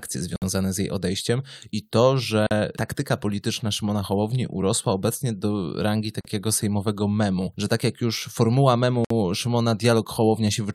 związane z jej odejściem i to, że taktyka polityczna Szymona Hołowni urosła obecnie do rangi takiego sejmowego memu memu, że tak jak już formuła memu Szymona Dialog Hołownia się